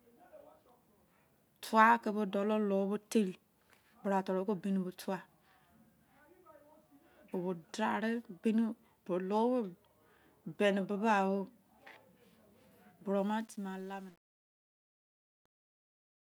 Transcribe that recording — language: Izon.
boho loi ri dohi bihi ke eua-bo-dari tor-bo be-ne buba o buru timo la-mene, bo-dare